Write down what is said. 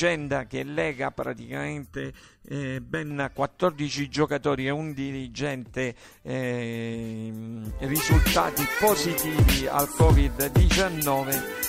vicenda che lega praticamente eh, ben 14 giocatori e un dirigente eh, risultati positivi al Covid-19